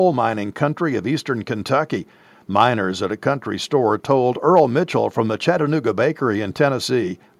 mining country of eastern Kentucky. Miners at a country store told Earl Mitchell from the Chattanooga Bakery in Tennessee